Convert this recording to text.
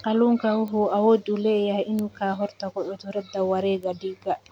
Kalluunku wuxuu awood u leeyahay inuu ka hortago cudurrada wareegga dhiigga.